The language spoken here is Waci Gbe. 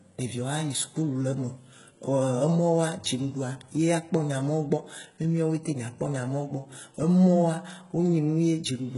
ɖeviwo ayi sukulu le eme o. Vɔ emɔwoa, dziɖuɖua ye akpɔ nya mɔwo gbɔ, me mìɔwoe te dza kpɔ nya mɔwo gbɔ o. Emɔwoa, wo nye nu ye dziɖuɖua